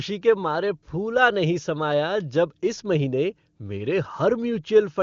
खुशी के मारे फूला नहीं समाया जब इस महीने मेरे हर म्यूचुअल फ़ंड